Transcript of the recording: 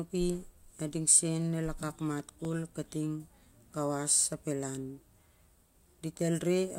nuki i wakak mat kol kating kawas ap el an, dit el re